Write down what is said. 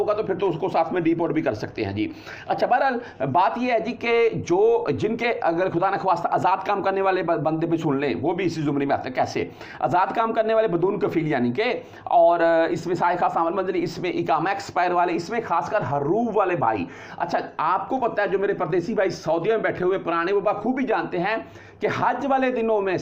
ہوگا تو پھر تو اس کو ساتھ میں ڈیپورٹ بھی کر سکتے ہیں جی اچھا بہرحال بات یہ ہے جی کہ جو جن کے اگر خدا نخواستہ آزاد کام کرنے والے بندے بھی سن لیں وہ بھی اسی زمرے میں آتا ہے کیسے آزاد کام کرنے والے بدون کفیل یعنی کہ اور اس میں سائے خاص عمل منزلی اس میں اکام ایکسپائر والے اس میں خاص کر حروب والے بھائی اچھا آپ کو پتہ ہے جو میرے پردیسی بھائی سعودیوں میں بیٹھے ہوئے پرانے وہ خوب ہی جانتے ہیں کہ حج والے دنوں معاملوں میں